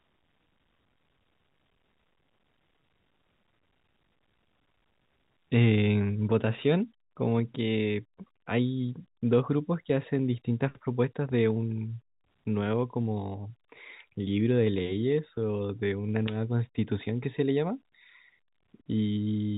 En votación, como que hay dos grupos que hacen distintas propuestas de un nuevo como libro de leyes o de una nueva constitución que se le llama. Y